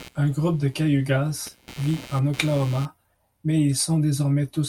Un groupe de Cayugas vit en Oklahoma mais ils sont désormais tous